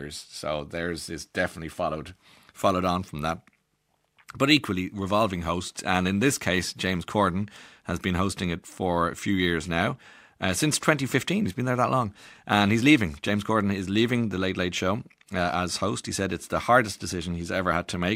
years, so theirs is definitely followed followed on from that. But equally, revolving hosts, and in this case, James Corden has been hosting it for a few years now. Uh, since 2015. He's been there that long. And he's leaving. James Corden is leaving The Late Late Show uh, as host. He said it's the hardest decision he's ever had to make